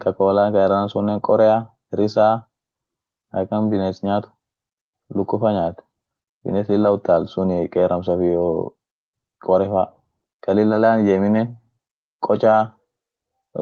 ka koola ka iran sunen qorea, rissa ka akan biness nyaat, luku fa nyaat, biness lila utal suniey, qeramsaf iyo qore fa, ka lila laan ijeminen, kochaa,